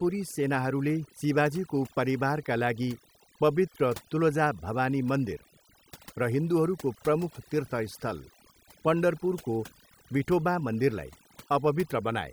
सेनाहरूले शिवाजीको परिवारका लागि पवित्र तुलजा भवानी मन्दिर र हिन्दूहरूको प्रमुख तीर्थस्थल पन्डरपुरको विठोबा मन्दिरलाई अपवित्र बनाए।